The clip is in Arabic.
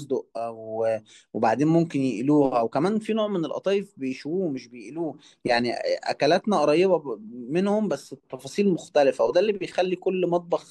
فستق او وبعدين ممكن يقلوها وكمان في نوع من القطايف بيشووه مش بيقلوه يعني اكلاتنا قريبة ب- منهم بس التفاصيل مختلفة وده اللي بيخلي كل مطبخ